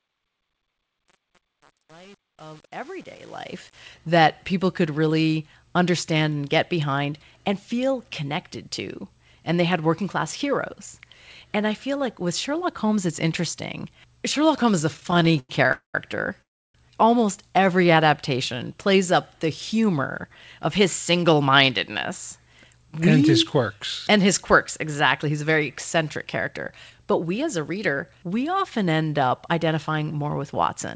told stories of working class life, of everyday life that people could really understand and get behind and feel connected to. And they had working class heroes. And I feel like with Sherlock Holmes, it's interesting Sherlock Holmes is a funny character. Almost every adaptation plays up the humor of his single mindedness and his quirks. And his quirks, exactly. He's a very eccentric character. But we as a reader, we often end up identifying more with Watson,